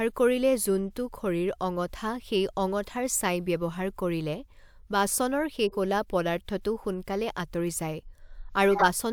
কৰিলে যোনটো খৰিৰ অঙঠা সেই অঙঠাৰ ছাই ব্যৱহাৰ কৰিলে বাচনৰ সেই কলা পদাৰ্থটো সোনকালে আতৰি যায় আৰু বাচনটো